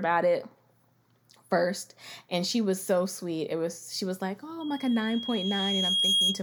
about it first and she was so sweet it was she was like oh i'm like a 9.9 and i'm thinking to